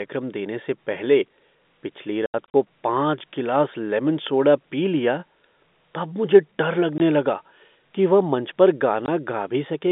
कार्यक्रम देने से पहले पिछली रात को पाँच गिलास लेमन सोडा पी लिया तब मुझे डर लगने लगा कि वह मंच पर गाना गा भी सकेगा